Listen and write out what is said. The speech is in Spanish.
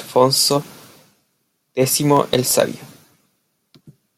Alfonso X el Sabio.